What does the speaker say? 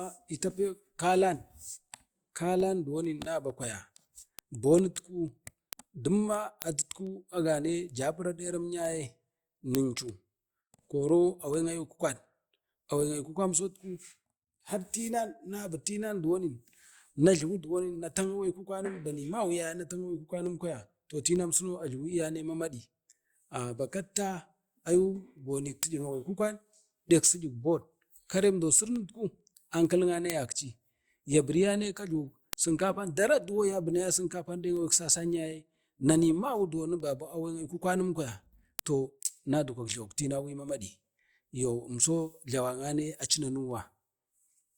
i tapek kalan, kalan duwonim naba kwaya bon itku duma a gane jaɓura deram yaye nincu, koro aʊon aikukʊon, awen akukwan itku har tinan nabi tinau duwon na jlawi duwomin naten aven aikukwanm kwaya tinau ajhuwuyane mamadi ah bakatta ayu gonin tiꞌyim aven aikukwa ɗek seyik bon karem do sirin no ankali ame i gag ci agi duwon yabina gane sinkafan dare nek avile sinkafa sasan yaye nani mawu duwon nubaba awen aikwukwan num kwaya toh nədukwak jawuk tinau i mamadi yo imcho jlawanane aci nanuwa.